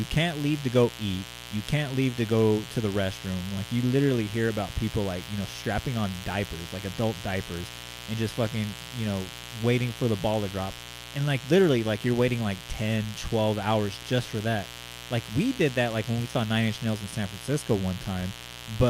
can't leave to go eat you can't leave to go to the restroom. Like you literally hear about people like, you know, strapping on diapers, like adult diapers and just fucking, you know, waiting for the ball to drop. And like literally like you're waiting like 10, 12 hours just for that. Like we did that like when we saw 9 Inch Nails in San Francisco one time, but